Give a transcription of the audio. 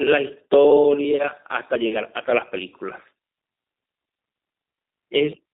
la historia hasta llegar hasta las películas. Es